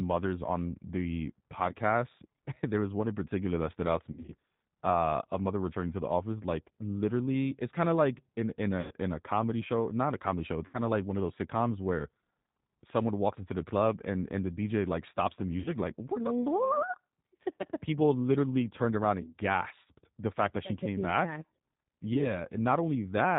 mothers on the podcast. there was one in particular that stood out to me. Uh, a mother returning to the office, like literally, it's kind of like in in a in a comedy show, not a comedy show. It's kind of like one of those sitcoms where someone walks into the club and and the DJ like stops the music, like people literally turned around and gasped the fact that, she came back. back. Yeah, and not only that,